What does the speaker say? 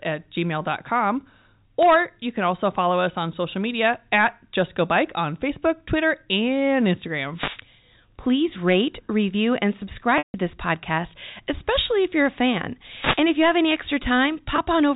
at gmail.com, or you can also follow us on social media at Just Go Bike on Facebook, Twitter, and Instagram. Please rate, review, and subscribe this podcast, especially if you're a fan. And if you have any extra time, pop on